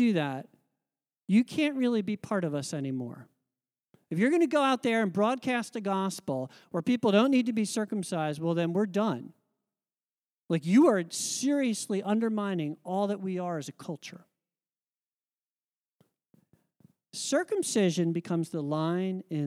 do that, you can't really be part of us anymore. If you're going to go out there and broadcast the gospel where people don't need to be circumcised, well, then we're done. Like, you are seriously undermining all that we are as a culture. Circumcision becomes the line in